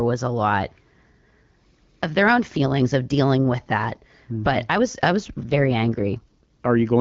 was a lot of their own feelings of dealing with that. Mm-hmm. But I was I was very angry. Are you going